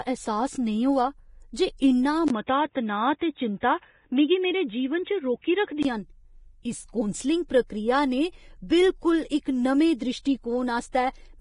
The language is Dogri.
ऐह्सास नेईं होआ जे इन्ना मता तनाऽ ते चिंता मिगी मेरे जीवन च रोकी रखदियां न। इस कौंसलिङ प्रक्रिया ने बिलकुल इक नमें द्रिश्टीकोण आस्तै